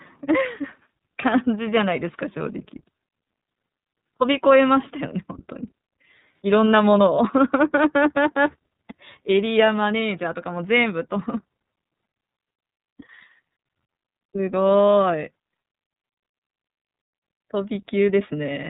感じじゃないですか、正直。飛び越えましたよね、本当に。いろんなものを。エリアマネージャーとかも全部と。すごい。飛び級ですね。